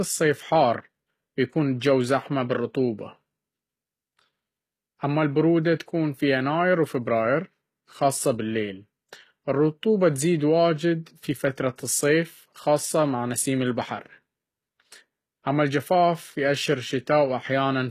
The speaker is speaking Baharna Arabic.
الصيف حار ويكون الجو زحمة بالرطوبة. أما البرودة، تكون في يناير وفبراير، خاصة بالليل. الرطوبة تزيد واجد في فترة الصيف، خاصة مع نسيم البحر، أما الجفاف في أشهر الشتاء وأحيانًا